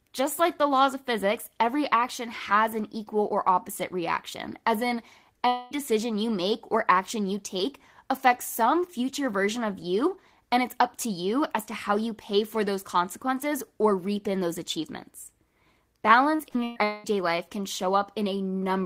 just like the laws of physics, every action has an equal or opposite reaction, as in, decision you make or action you take affects some future version of you and it's up to you as to how you pay for those consequences or reap in those achievements. Balance in your everyday life can show up in a number